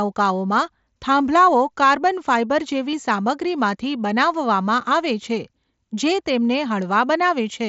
નૌકાઓમાં થાંભલાઓ carbon fibre જેવી સામગ્રીમાંથી બનાવવામાં આવે છે, જે તેમને હળવા બનાવે છે.